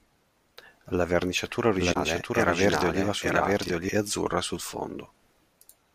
La verniciatura originale era verde oliva sui lati e azzurra sul fondo.